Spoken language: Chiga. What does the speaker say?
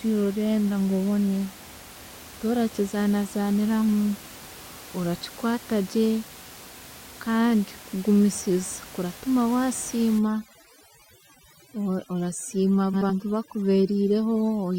owiire orenda ngu obone, torakizaana zaaniramu, orakikwaata gye kandi kugumisiriza kuratuma waasiima, ora- orasiima abantu bakubeeriireho,